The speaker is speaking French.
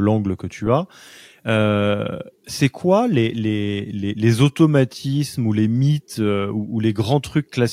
l'angle que tu as c'est quoi les, automatismes ou les mythes euh, ou, les grands trucs classiques